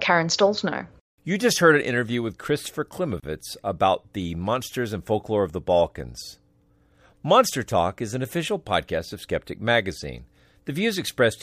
Karen Stollznow. You just heard an interview with Christopher Klimovitz about the monsters and folklore of the Balkans. MonsterTalk is an official podcast of Skeptic Magazine. The views expressed